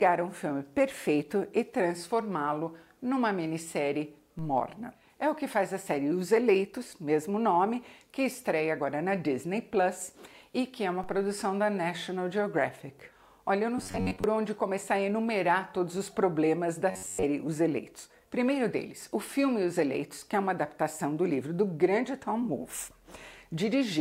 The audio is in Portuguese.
pegar um filme perfeito e transformá-lo numa minissérie morna? É o que faz a série Os Eleitos, mesmo nome, que estreia agora na Disney Plus e que é uma produção da National Geographic. Olha, eu não sei nem por onde começar a enumerar todos os problemas da série Os Eleitos. Primeiro deles, o filme Os Eleitos, que é uma adaptação do livro do grande Tom Wolfe dirigida